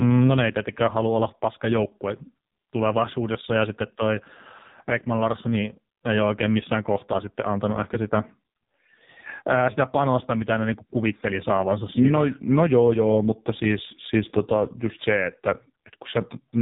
Mm, no ne ei tietenkään halua olla paska joukkue tulevaisuudessa ja sitten toi Ekman Larssoni niin ei ole oikein missään kohtaa sitten antanut ehkä sitä, ää, sitä panosta, mitä ne niinku kuvitteli saavansa siinä. No, no joo joo, mutta siis, siis tota, just se, että että kun sä